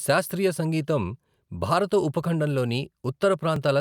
శాస్త్రీయ సంగీతం భారత ఉపఖండంలోని ఉత్తర ప్రాంతాల